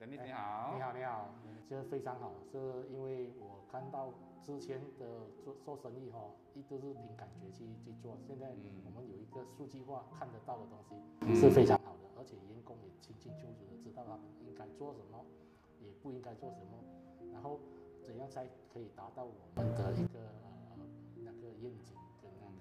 等你，你好，你好，你好，就是非常好，是因为我看到之前的做做生意哈，一直是凭感觉去去做，现在我们有一个数据化看得到的东西，是非常好的，而且员工也清清楚楚的知道他们应该做什么，也不应该做什么，然后怎样才可以达到我们的一个呃那个愿景跟那